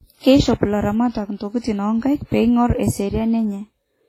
kishop ilaramatak ntokitin onkaik peingor eseriani enye